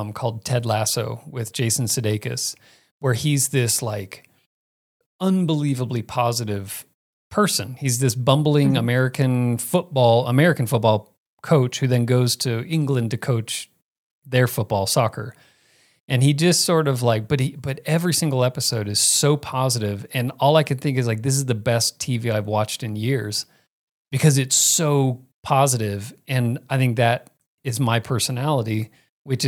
called Ted Lasso with Jason Sudeikis, where he's this like unbelievably positive person. He's this bumbling mm-hmm. American football American football coach who then goes to England to coach their football soccer. And he just sort of like but he but every single episode is so positive and all I can think is like this is the best TV I've watched in years because it's so positive and I think that is my personality which